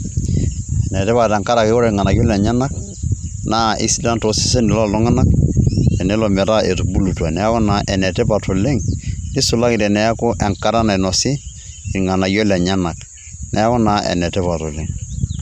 Ene tipat tenkaraki kore irng'anayio lenyenak naa esidan too seseni loltung'anak tenelo metaa etubulutua. Neeku naa ene tipat oleng' nisulaki teneeku enkata nainosi irng'anayio lenyenak neeku naa ene tipat oleng'.